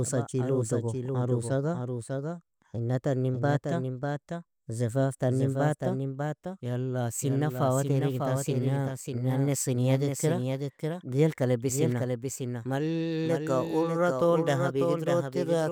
Taba arusachili udgo arusaga hinna tanin bata, zifaf tanin bata yala sinna fa watere igintan sinna nani siniyag ekira gail ka labisinna mallika uraton dahabig